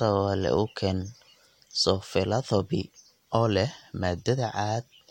sababa leukoencephalopathy oo leh maaddada cad